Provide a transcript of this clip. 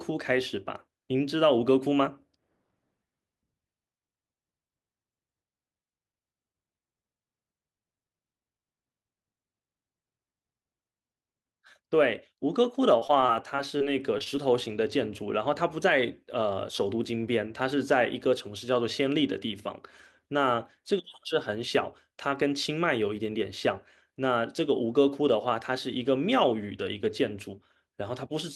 窟开始吧？您知道吴哥窟吗？对，吴哥窟的话，它是那个石头型的建筑，然后它不在呃首都金边，它是在一个城市叫做暹粒的地方。那这个城市很小，它跟清迈有一点点像。那这个吴哥窟的话，它是一个庙宇的一个建筑，然后它不是